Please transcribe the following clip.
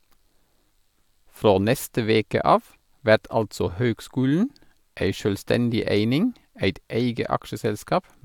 Frå neste veke av vert altså høgskulen ei sjølvstendig eining, eit eige aksjeselskap